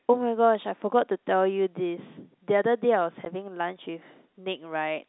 oh-my-gosh I forgot to tell you this the other day I was having lunch with Nick right